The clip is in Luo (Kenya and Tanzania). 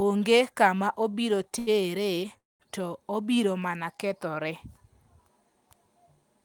onge kama obiro tere to obiro mana kethore.